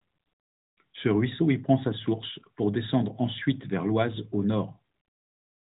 Ce ruisseau y prend sa source pour descendre ensuite vers l'Oise, au nord.